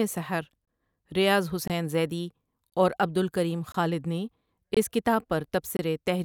ِسحر، ریاض حسین زیدی اور عبدالکریم خالدؔ نے اس کتاب پر تبصرے تحریر